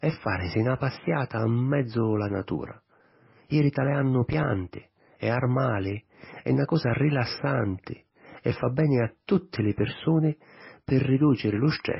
e fàrisi na passiata 'n menzu la natura; jiri taliannu pianti e armali è na cosa rilassanti e fa beni a tutti li pirsuni pi ridùciri lu stress